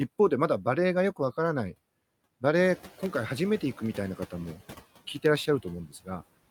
一方でまだバレエがよくわからないバレエ今回初めて行くみたいな方も聞いてらっしゃると思うんですが